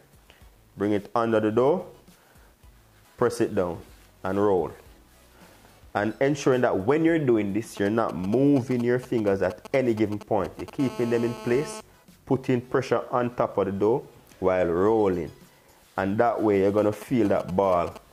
Bring it under the dough, press it down and roll. And ensuring that when you're doing this, you're not moving your fingers at any given point. You're keeping them in place, putting pressure on top of the dough while rolling and that way you're gonna feel that ball